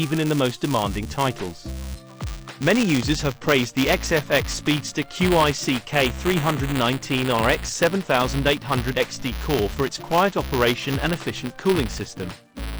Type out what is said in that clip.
even in the most demanding titles. Many users have praised the XFX Speedster QICK319RX7800 XT core for its quiet operation and efficient cooling system.